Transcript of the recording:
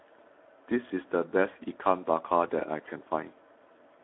this is the best Ikan Bakar that I can find